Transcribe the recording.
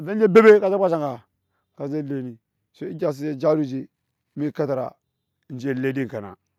avɛ anje a bebe ka ze kpaa enshe aga ka ze lee ni so egya su je jara uje eme ekatara nje ele din kenan